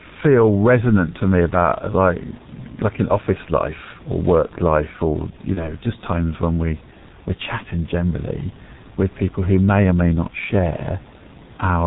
feel resonant to me about like like in office life or work life or you just times when we we're chatting generally with people who may or may not share our